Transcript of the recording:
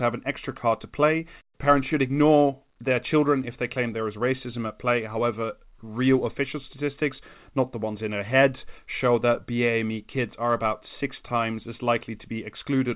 have an extra card to play Parents should ignore their children if they claim there is racism at play. However, real official statistics, not the ones in her head, show that BAME kids are about six times as likely to be excluded